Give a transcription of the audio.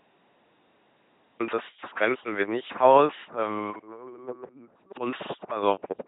das, das grenzen wir nicht aus. Ähm, uns, also